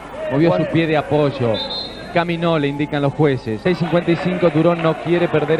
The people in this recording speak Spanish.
Movió su pie de apoyo, caminó, le indican los jueces. 56-55, Durón no quiere perder